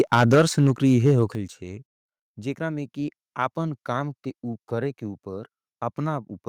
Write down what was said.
आदर्स नुकरी यहे होखेल छे। जेकरा में की आपन काम के उकरे के उपर, अपना उपर